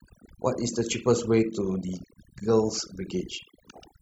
what is the cheapest way to The Girls